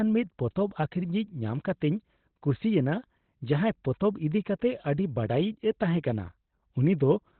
ᱢᱤᱫ ᱯᱚᱛᱚᱵ ᱟᱹᱠᱷᱨᱤᱧᱤᱡ ᱧᱟᱢ ᱠᱟᱛᱮᱧ ᱠᱩᱥᱤᱭᱮᱱᱟ ᱡᱟᱦᱟᱸᱭ ᱯᱚᱛᱚᱵ ᱤᱫᱤ ᱠᱟᱛᱮᱜ ᱟᱹᱰᱤ ᱵᱟᱰᱟᱭᱤᱡᱼᱮ ᱛᱟᱦᱮᱸᱠᱟᱱᱟ ᱾ ᱩᱱᱤ ᱫᱚ